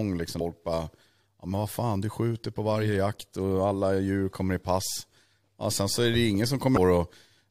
liksom, folk bara, ja, men vad fan du skjuter på varje jakt och alla djur kommer i pass. Ja, sen så är det ingen som kommer står och